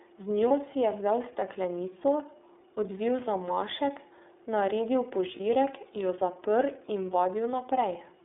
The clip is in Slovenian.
Z njo si je vzel steklenico, odvil zamašek, naredil požirek, jo zaprl in vadil naprej.